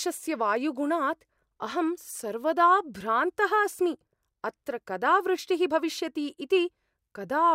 वायुगुणात् अहं सर्वदा भ्रान्तः अस्मि। अत्र कदा वृष्टिः भविष्यति इति कदापि